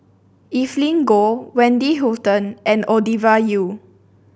Evelyn Goh Wendy Hutton and Ovidia Yu